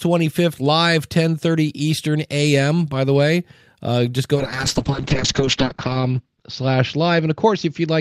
25th, live 1030 Eastern AM, by the way. Uh, just go to askthepodcastcoach.com slash live. And of course, if you'd like